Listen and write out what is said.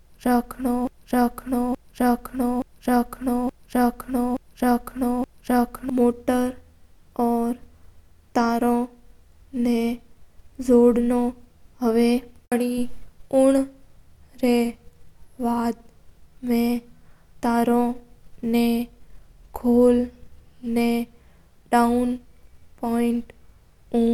राखणो मोटर जोड़णे पड़या बाद में उणबाद तड़ियो लगवणो पड़या हवा। बाद में अणां तार जोड़णो पड़या हवा बाद में